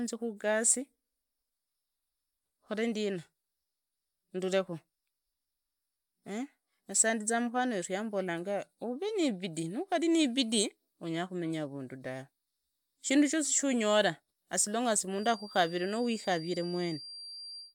nzii khugasi khorei ndina na sandarza mukhana weru yambolanga uvae ni ibidi ni ukhari ni ibidi unyara khumenya avundu dae shindu shyosi shi unyora as long as mundu akhukhaviri nooh uikhaviri mwene ama ugure shindu sasa ii khenya sana khari ni ndukha wukhurekha ama khari khuvukha asubui mapema ma mbora anyway hivo ma mbukhe asubui mapema ma nziza niva mambukhe sa kumi na moja na nusu ama sa kumi na mbiri ni inusu maa nziza by saa tatu ama saa ine maa saa khari mundu na amboraye mukhavira igasi urakhora ama ma khavire igasi uzi ukhore maadikhu igaviri urekhe mundu yanye arrange khuvora wa khavira mundu shina uyu ndina.